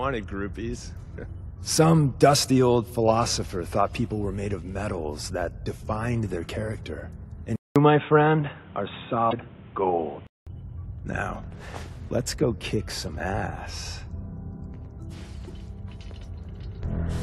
wanted groupies. Some dusty old philosopher thought people were made of metals that defined their character. And you, my friend, are solid gold. Now, let's go kick some ass.